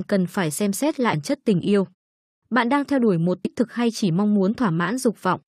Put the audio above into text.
cần phải xem xét lại bản chất tình yêu. Bạn đang theo đuổi một đích thực hay chỉ mong muốn thỏa mãn dục vọng?